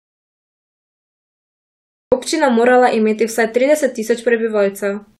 občina morala imeti vsaj trideset tisoč prebivalcev.